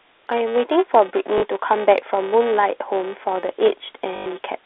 I am waiting for Britni to come back from Moonlight Home for the Aged and Handicapped